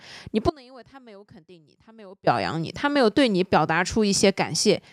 你不表扬你，他没有对你表达出一些感谢，